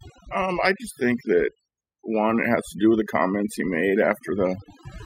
Um, I just think that one it has to do with the comments he made after the